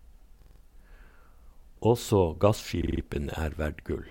Også gasskipene er verd gull.